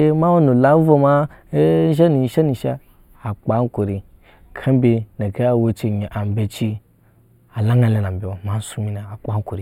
ema we nu elaŋ avu ema ee eshe neenshe ne enshe a kpaa ankuri ker mbi neke awɛ aci ambe aci alaŋa alɛ ema suŋ mine ko